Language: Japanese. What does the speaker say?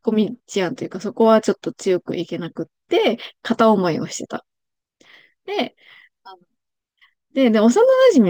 っ込み思案というか、そこはちょっと強くいけなくって、片思いをしてた。で、あので、で、幼馴染